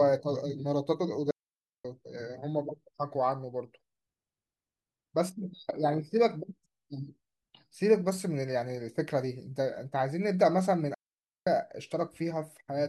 مراتات القدام وهم برضه حكوا عنه برضه بس يعني سيبك بس يعني سيبك بس من ال- يعني الفكرة دي انت انت عايزين نبدأ مثلا من حاجة اشترك فيها في حياته